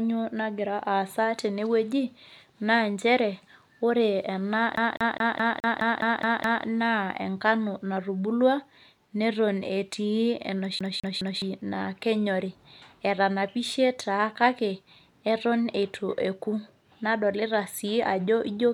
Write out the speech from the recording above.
kainyioo nagira aasa tene wueji, ore ena naa engano natubulua, neton etii enoshi naa kenyorri. etanapishe taa kake eton eitu eku. nadolita sii ajo ijo